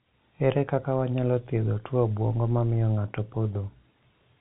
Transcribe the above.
. Ere kaka wanyalo thiedho tuo obwongo mamiyo ng'ato podho?